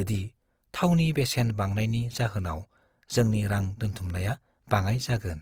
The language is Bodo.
दि थावनि बेसेन बांनायनि जाहोनाव जोंनि रां दोनथुमनाया बाङाइ जागोन।